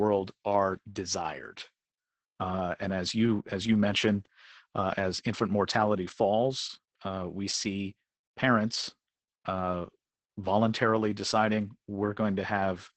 world are desired." Uh, and as you as you mentioned, uh, as infant mortality falls, uh, we see parents voluntarily deciding we're going to have